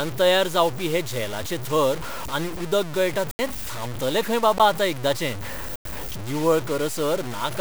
तयार जावपी हे झेलाचे थर आनी उदक गळटा तें थांबतलें खंय बाबा आतां एकादाचें. निवळ करसर नाका